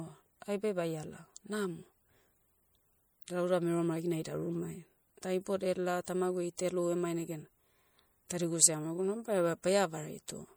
aibe baiala, namo. Da lauda mero maragaina ida rumai. Da ibodia ela tamagu eita elou emai negena, tadigu seh eamaorogu numbe baia vareai toh,